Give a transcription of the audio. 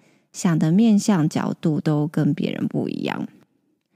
想的面向角度都跟别人不一样？